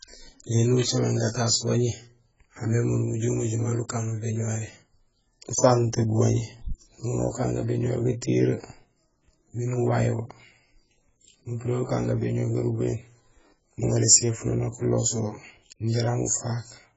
Néni ucaméén gataas waŋi, aw bémundum ujoow umojul maal ukaan nubéñuwari, ufaak nutébul wañi nuŋaar ukaan gabéñuwar gatiyoree miin uway wo, nupuréén ukaan gabéñuwar garubahéén, nuŋaar éséfuno nak ulogoos wo jaraam ufaak